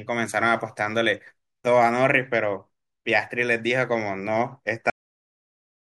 comenzaron apostándole todo a Norris, pero Piastri les dijo como no, esta